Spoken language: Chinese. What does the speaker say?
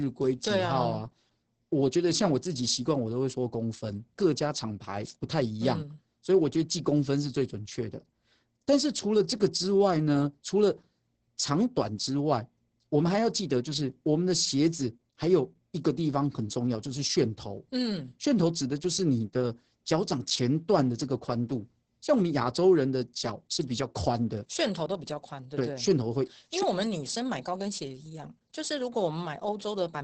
规几号啊？我觉得像我自己习惯，我都会说公分，各家厂牌不太一样，所以我觉得记公分是最准确的。但是除了这个之外呢，除了长短之外，我们还要记得，就是我们的鞋子还有一个地方很重要，就是楦头。嗯，楦头指的就是你的脚掌前段的这个宽度。像我们亚洲人的脚是比较宽的，楦头都比较宽，对不对？楦头会，因为我们女生买高跟鞋一样，就是如果我们买欧洲的版